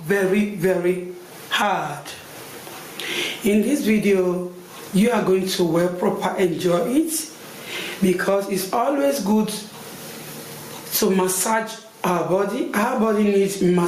very, very hard. In this video, you are going to well proper enjoy it because it's always good to massage our body. Our body needs